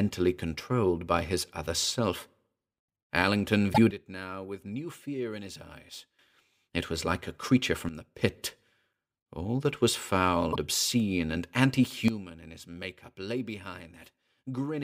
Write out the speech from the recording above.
mentally controlled by his other self. Allington viewed it now with new fear in his eyes. It was like a creature from the pit. All that was foul obscene and anti human in his make-up lay behind that grinning